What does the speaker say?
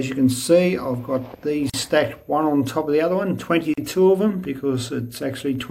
you can see, I've got these stacked one on top of the other one, 22 of them, because it's actually